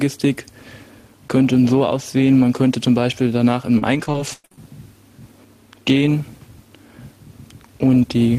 Lagerlogistik könnten so aussehen, man könnte zum Beispiel danach im Einkauf gehen und die